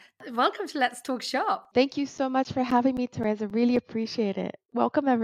Welcome to Let's Talk Shop. Thank you so much for having me, Teresa. I really appreciate it. Welcome,